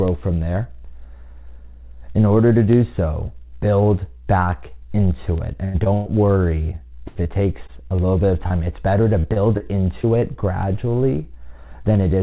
grow from there. In order to do so, build back into it and don't worry if it takes a little bit of time. It's better to build into it gradually than it